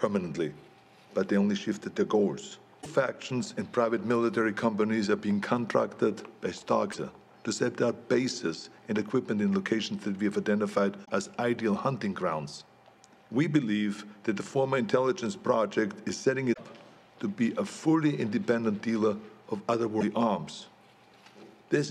permanently, but they only shifted the goals. factions and private military companies are being contracted by Stargazer to set up bases and equipment in locations that we have identified as ideal hunting grounds. We believe that the former intelligence project is setting up to be a fully independent dealer of otherworldly arms. This